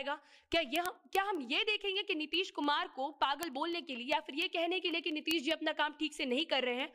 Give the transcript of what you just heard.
क्या यह क्या हम ये देखेंगे कि नीतीश कुमार को पागल बोलने के लिए या फिर ये कहने के लिए कि नीतीश जी अपना काम ठीक से नहीं कर रहे हैं